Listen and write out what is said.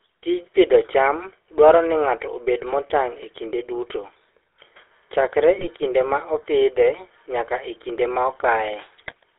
Tij pidho cham dwaro ni ng'ato obed motang' kinde duto, chakre e kinde ma opidhe nyaka e kinde ma okaye.